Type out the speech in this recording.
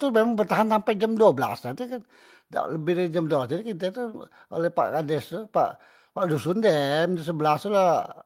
tu memang bertahan sampei jam due belas nah tu kan, dak lebih dari jam due belas ha jadi kite tu oleh pak kades tu, pak kpala doson dem jam sebelas tu la